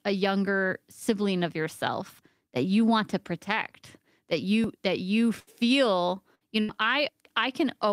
a younger sibling of yourself that you want to protect that you that you feel you know i i can